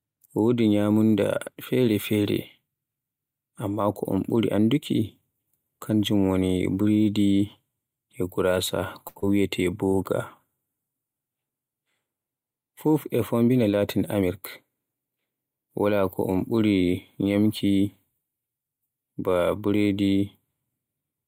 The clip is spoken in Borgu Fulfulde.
wodi nyamunda fere-fere Amma ko un ɓuri annduki kanjum woni burodi e guraasa ko wiyeete bugga. Fuf e Fombina Latin Amirk Wala to ɓuri nyamki burodi ba